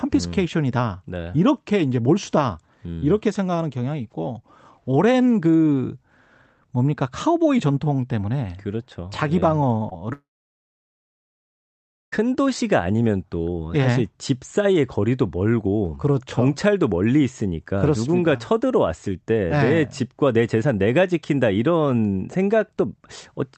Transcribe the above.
컴피스케이션이다. 음. 네. 이렇게 이제 몰수다. 음. 이렇게 생각하는 경향이 있고 오랜 그 뭡니까 카우보이 전통 때문에 그렇죠. 자기 예. 방어를 큰 도시가 아니면 또 예. 사실 예. 집 사이의 거리도 멀고 그렇죠. 경찰도 멀리 있으니까 그렇습니다. 누군가 쳐들어왔을 때내 예. 집과 내 재산 내가 네 지킨다 이런 생각도 어,